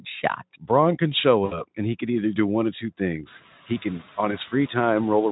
shot. Braun can show up, and he could either do one or two things. He can, on his free time, roll